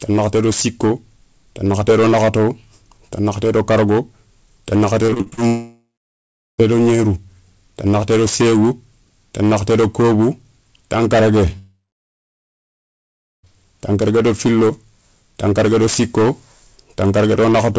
tanakhaté do siko, tanakhaté do nakhato, tanakhaté do karago, tanakhaté do toumou, do gnérou, tanakhaté do ségou, tanakhaté do kébou, tankaragué. tankargué do filo, tankargué do siko, tankargué do nakhato,